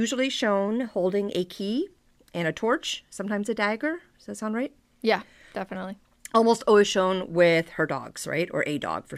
usually shown holding a key and a torch, sometimes a dagger. Does that sound right? Yeah, definitely. Almost always shown with her dogs, right? Or a dog for